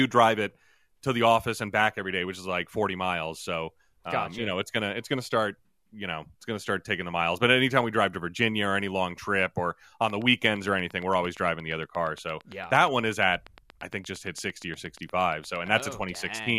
drive it to the office and back every day, which is like 40 miles. So, um, gotcha. you know, it's gonna it's gonna start you know it's going to start taking the miles but anytime we drive to virginia or any long trip or on the weekends or anything we're always driving the other car so yeah that one is at i think just hit 60 or 65 so and that's oh, a 2016